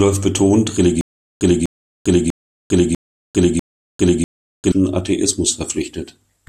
Rudolph betont, "methodischen Atheismus" verpflichtet.